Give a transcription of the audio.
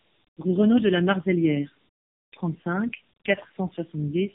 Rue Renault de la Marzelière, trente-cinq, quatre cent soixante-dix